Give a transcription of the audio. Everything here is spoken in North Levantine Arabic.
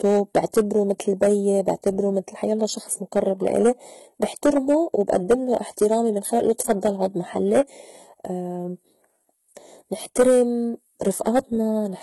بعتبرو متل بيي يعتبرو متل حيلّا شخص مُقرّب لإلي بحترمو وبئدّملو إحترامي من خلال إلّو تفضّل عود محلّي، نحترم رفئاتنا ،